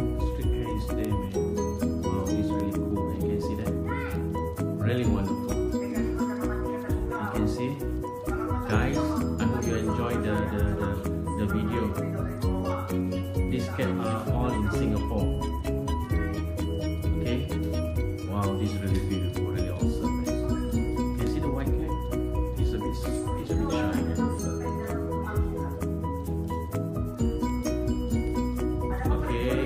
you can see guys I hope you enjoy the, the, the, the video these cats are all in Singapore okay wow this is really beautiful really awesome you see the white cat it's a bit it's a bit shy okay